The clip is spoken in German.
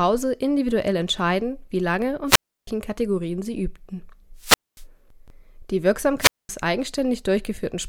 Hause individuell entscheiden, wie lange und welchen Kategorien sie übten. Die Wirksamkeit des eigenständig durchgeführten